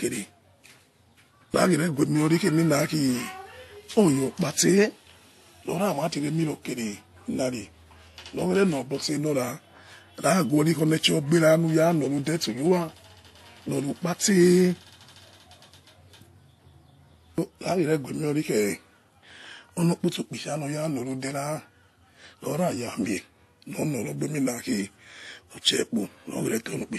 kere naghe regwori oyokpa seh lokho mapi remo kere laoi. Loghe lodori ora nareghi ri oleshe gbe ra rura mie ro ode sukha yowa rorokpa seh na ghe re quick khe olo okpisha lom loro ode ra roro kpa tte lomo lushe